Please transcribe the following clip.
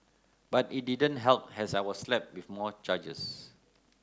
but it didn't help as I was slapped with more charges